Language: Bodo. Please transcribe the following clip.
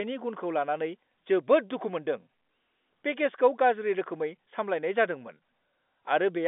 गुनखौ लानानै जोबोद दुखु मोनदों। पेकेजखौ गाज्रि रोखोमै सामलायनाय जादोंमोन, आरो